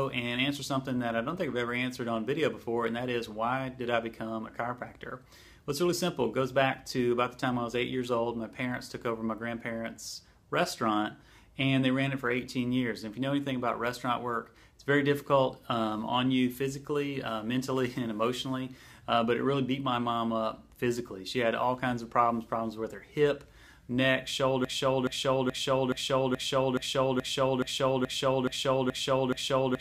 and answer something that I don't think I've ever answered on video before, and that is why did I become a chiropractor? Well, it's really simple. It goes back to about the time I was eight years old. My parents took over my grandparents' restaurant, and they ran it for 18 years. And if you know anything about restaurant work, it's very difficult um, on you physically, uh, mentally, and emotionally, uh, but it really beat my mom up physically. She had all kinds of problems, problems with her hip, neck, shoulders,